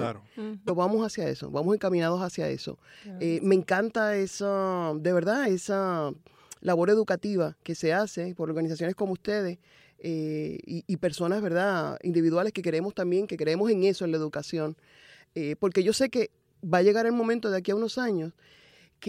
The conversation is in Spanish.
pero vamos hacia eso, vamos encaminados hacia eso. Eh, me encanta esa, de verdad, esa labor educativa que se hace por organizaciones como ustedes, eh, y, personas, ¿verdad?, individuales que creemos también, que creemos en eso, en la educación. Eh, porque yo sé que va a llegar el momento de aquí a unos años que